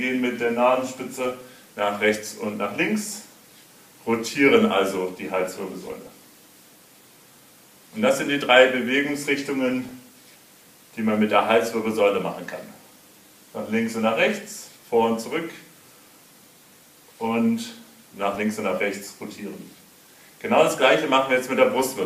gehen mit der Nasenspitze nach rechts und nach links, rotieren also die Halswirbelsäule. Und das sind die drei Bewegungsrichtungen, die man mit der Halswirbelsäule machen kann. Nach links und nach rechts, vor und zurück und nach links und nach rechts rotieren. Genau das gleiche machen wir jetzt mit der Brustwirbelsäule.